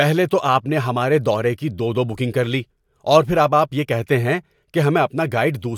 پہلے تو آپ نے ہمارے دورے کی دو دو بکنگ کر لی اور پھر اب آپ یہ کہتے ہیں کہ ہمیں اپنا گائیڈ دوسرے